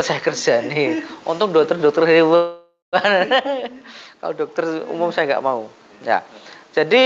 saya kerja nih. Untung dokter dokter hewan. Kalau dokter umum saya nggak mau. Iya. Ya. Jadi